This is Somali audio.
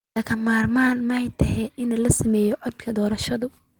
Ma lagama maarmaan ma tahay in la sameeyo codsi doorasho?